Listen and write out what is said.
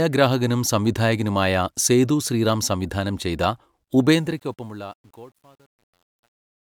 ഛായാഗ്രാഹകനും സംവിധായകനുമായ സേതു ശ്രീറാം സംവിധാനം ചെയ്ത ഉപേന്ദ്രയ്ക്കൊപ്പമുള്ള ഗോഡ്ഫാദർ എന്ന കന്നഡ